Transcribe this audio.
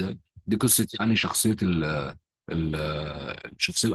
دي قصة يعني شخصية ال ال الشخصية